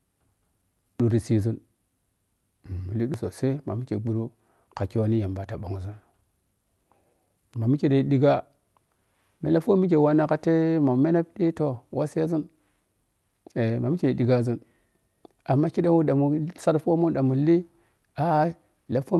ɓhiri siizun li do sosai ma mik ɓudo tik yoni yambata ɓonzun ma mike ta yi ɗigga mi lafomi mike wanna ka the ma meno petoh wasezun eh ma mike fi ɗiggazun amma kiɗam wo mu said fok mun dan muli a a lafomi